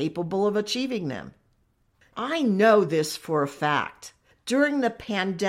capable of achieving them. I know this for a fact. During the pandemic,